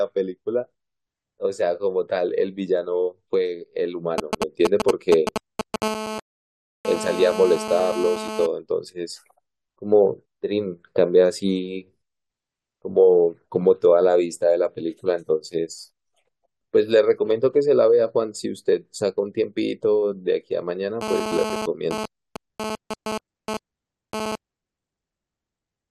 la película, o sea, como tal, el villano fue el humano, ¿me entiende? Porque él salía a molestarlos y todo, entonces... como Dream, cambia así como, como toda la vista de la película. Entonces, pues le recomiendo que se la vea, Juan. Si usted saca un tiempito de aquí a mañana, pues le recomiendo.